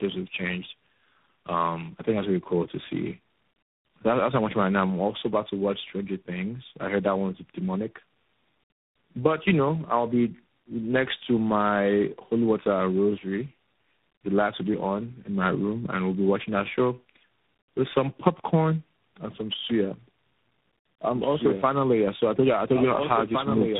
things would have changed. Um, I think that's really cool to see. So that's, that's how much right now. I'm also about to watch Stranger Things. I heard that one's demonic, but you know I'll be next to my holy water and rosary. The lights will be on in my room, and we'll be watching that show with some popcorn and some suya. Um, also finally, so I told you, I told you how I just moved